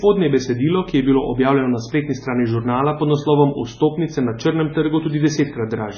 spodnje besedilo, ki je bilo objavljeno na spletni strani Žurnala pod naslovom Vstopnice na črnem trgu tudi desetkrat dražje.